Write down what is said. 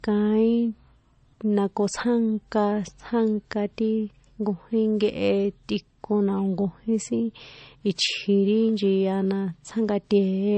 kaín na ko tsjánka, tsjánka ti nkojín nkehe tꞌikon na o̱ nkojín itji ri nchia na tsjánkatee̱